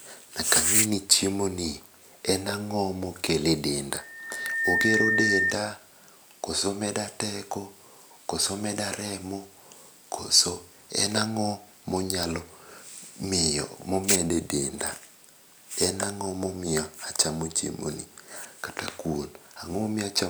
nyaka ng'i ni chiemo ni en ang'o mokele denda. Ogero denda, koso omeda teko, koso omeda remo, koso enang'o monyalo miyo momede denda? En ang'o momiyo achamo chiemo ni kata kuon? Ang'o momiyo achamo